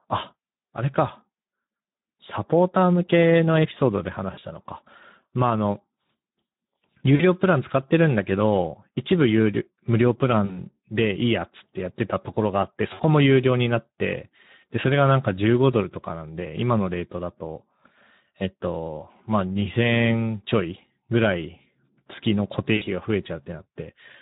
あ、あれか。サポーター向けのエピソードで話したのか。まあ、あの、有料プラン使ってるんだけど、一部有料、無料プランでいいやつってやってたところがあって、そこも有料になって、で、それがなんか15ドルとかなんで、今のレートだと、えっと、まあ、2000ちょいぐらい月の固定費が増えちゃうってなって、